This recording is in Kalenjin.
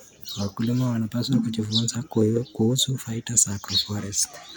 Wakulima wanapaswa kujifunza kuhusu faida za agroforestry.